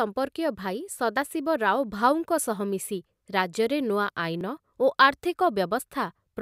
ସମ୍ପର୍କୀୟ ଭାଇ ସଦାଶିବରାଓ ଭାଉଙ୍କ ସହ ମିଶି ରାଜ୍ୟରେ ନୂଆ ଆଇନ ଓ ଆର୍ଥିକ ବ୍ୟବସ୍ଥା